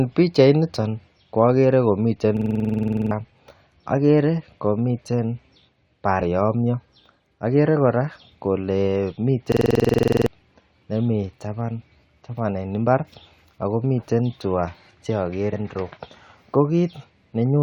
pichainiton okere komiten chechang oker komiten pandek chekoyomyo, oker Koraa kole miten nemii taban taban en imbar ako miten twaa cheokere en irou, ko kit nenyone